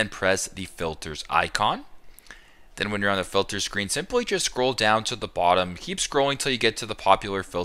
then press the filters icon. Then when you're on the filter screen, simply just scroll down to the bottom. Keep scrolling till you get to the popular filter